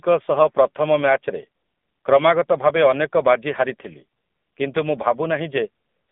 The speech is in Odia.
ସହ ପ୍ରଥମ ମ‍୍ୟାଚ୍‌ରେ କ୍ରମାଗତ ଭାବେ ଅନେକ ବାଜି ହାରିଥିଲି, କିନ୍ତୁ ମୁଁ ଭାବୁନାହିଁ ଯେ